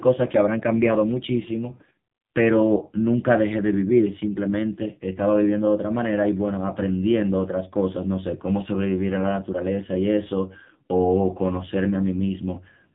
cosas que habrán cambiado muchísimo, pero nunca dejé de vivir, simplemente estaba viviendo de otra manera y bueno, aprendiendo otras cosas, no sé, cómo sobrevivir a la naturaleza y eso, o conocerme a mí mismo,